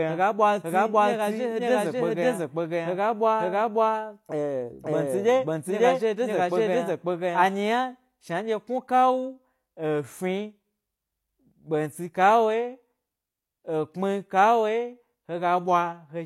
yna, he ga ɓwa etsi nɗye, he ga zhi he dezekpe ge yna, he ga ɓwa gbentsi ɗye nɗye he ga zhi he dezekpe ge yna, anyi yna shna nɗye ƙnukwu, gfni, gbentsi kawoye, ekpmi kawoye hega ɓwa he